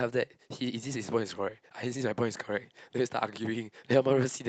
after that he insists his point is correct I insist my point is correct then we start arguing then my mom just sit there